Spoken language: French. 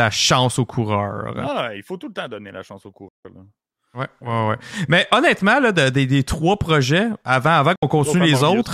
la chance aux coureurs. Ah, il faut tout le temps donner la chance aux coureurs. Là. Ouais, ouais, ouais. Mais honnêtement, là, des, trois projets, avant, avant qu'on continue les autres,